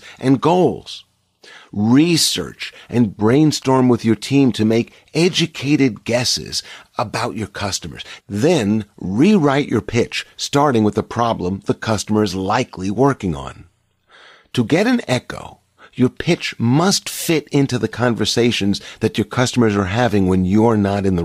and goals? Research and brainstorm with your team to make educated guesses about your customers. Then rewrite your pitch, starting with the problem the customer is likely working on. To get an echo, your pitch must fit into the conversations that your customers are having when you're not in the